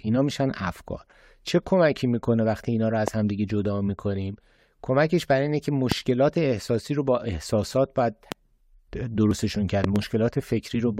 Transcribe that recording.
اینا میشن افکار چه کمکی میکنه وقتی اینا رو از همدیگه جدا میکنیم کمکش برای اینه که مشکلات احساسی رو با احساسات باید درستشون کرد مشکلات فکری رو